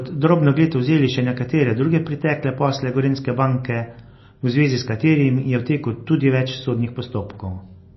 pod drobnogled vzeli še nekatere druge pretekle posle Gorenjske banke, v zvezi s katerimi je v teku tudi več sodnih postopkov.